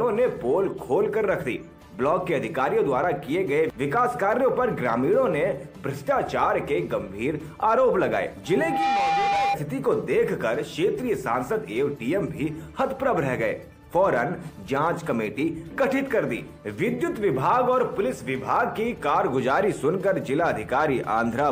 ने पोल खोल कर रख दी ब्लॉक के अधिकारियों द्वारा किए गए विकास कार्यों पर ग्रामीणों ने भ्रष्टाचार के गंभीर आरोप लगाए जिले की मौजूदा स्थिति को देखकर क्षेत्रीय सांसद एवं डीएम भी हतप्रभ रह गए फौरन जांच कमेटी गठित कर दी विद्युत विभाग और पुलिस विभाग की कारगुजारी सुनकर जिला अधिकारी आंध्रा